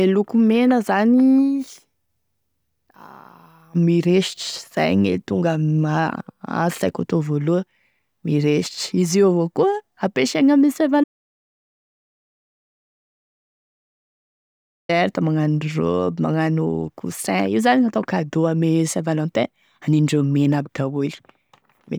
loko mena zany, miresitry zay gne tonga amina ansaiko atoa voalohany, miresitry, izy io avao koa ampesaigny ame Saint tee-shirt, magnano robe, magnano coussin io zany atao cadeau ame saint Valentin anindreo mena aby daoly,